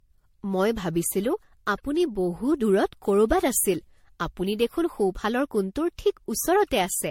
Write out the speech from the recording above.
মই ভাবিছিলোঁ আপুনি বহু দূৰত ক'ৰবাত আছিল। আপুনি দেখোন সোঁফালৰ কোণটোৰ ঠিক ওচৰতে আছে